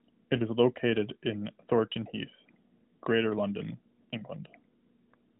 It is located in Thornton Heath, Greater London, England.